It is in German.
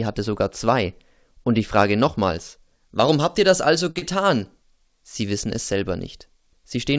hatte sogar zwei. Und ich frage nochmals, warum habt ihr das also getan? Sie wissen es selber nicht. Sie stehen